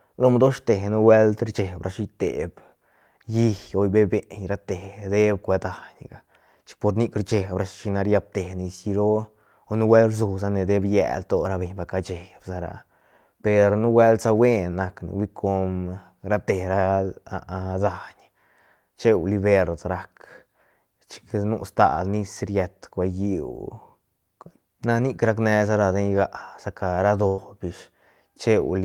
Lom doshte nubuelt rcheb rashi rteb llí o bebeiñ rate deeb cue daiñga chic por nic rcheb rashi china riapte nicií roo o nubuelt rsu sane deep llel to ra beiñ ba cascheb sa ra per nubuelt sa buen nacne com rate ra daiñ cheuli verd rac chic nu stal nis riet cue lliú na nic racne sa ra ten gia ra doob ish cheuli